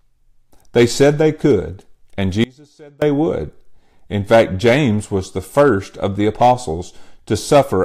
They said they could, and Jesus they would. In fact, James was the first of the apostles to suffer